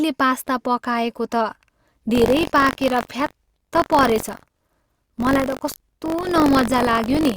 Pasta पकाएको त धेरै पाकेर फ्यात्त परेछ, मलाई त कस्तो नमज्जा लाग्यो नि।